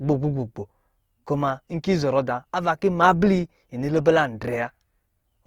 gbogbo gbogbo, kuma, inki yi zɔrɔ dā, ava kiyi ma abli yi, ini lubala an drɛ wa.